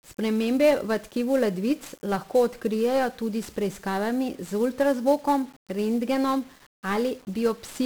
Spremembe v tkivu ledvic lahko odkrijejo tudi s preiskavami z ultrazvokom, rentgenom ali biopsijo